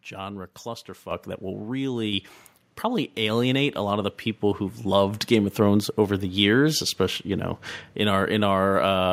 genre clusterfuck that will really probably alienate a lot of the people who've loved Game of Thrones over the years, especially you know in our in our uh,